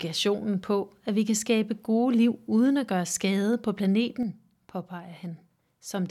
indikationen på, at vi kan skabe gode liv uden at gøre skade på planeten, påpeger han. Som